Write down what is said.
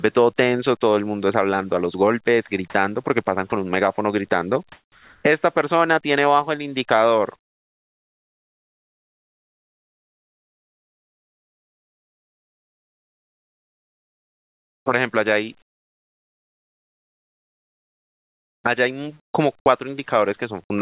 todo tenso, todo el mundo es hablando a los golpes, gritando, porque pasan con un megáfono gritando. Esta persona tiene bajo el indicador. Por ejemplo, allá hay, allá hay un- como cuatro indicadores que son